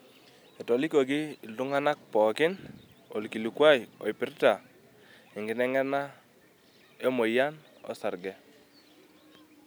Etolikioki iltungana pookin olkilikuai oipirta enkiteneng'ena emoyian osarge.